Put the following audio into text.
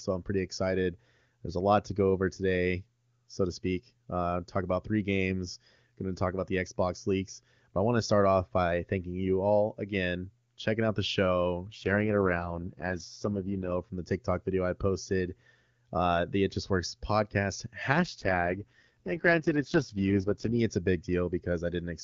So I'm pretty excited. There's a lot to go over today so to speak. Uh, talk about three games. Going to talk about the Xbox leaks. But I want to start off by thanking you all again, checking out the show, sharing it around. As some of you know from the TikTok video I posted, uh, the It Just Works podcast hashtag. And granted, it's just views, but to me, it's a big deal because I didn't